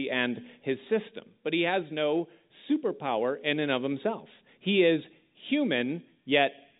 and his system. But he has no superpower in and of himself. He is human, yet